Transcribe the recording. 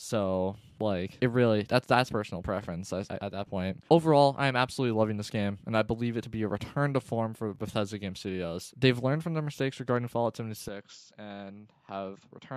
So like it really that's that's personal preference at, at that point. Overall, I am absolutely loving this game and I believe it to be a return to form for Bethesda Game Studios. They've learned from their mistakes regarding Fallout 76 and have returned